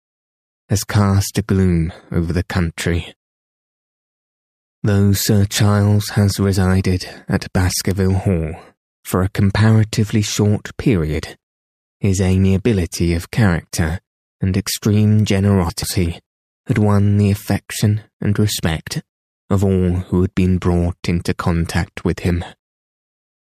has cast a gloom over the country. Though Sir Charles has resided at Baskerville Hall for a comparatively short period, his amiability of character and extreme generosity had won the affection and respect of all who had been brought into contact with him.